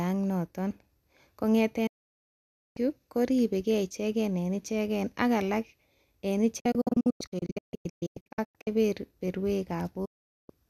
noton, kongete ko riebege ichegen en ichegen, ak alaak en ichek komuuch koilyo kelyek ak kebeberwekab